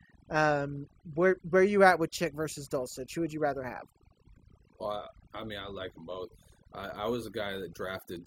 Um, where where you at with Chig versus Dulcich? Who would you rather have? Well, I, I mean, I like them both. I, I, was a guy that drafted